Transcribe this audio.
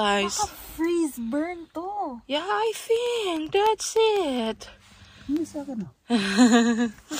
freeze burn to. Yeah, I think that's it. Hindi sa Freeze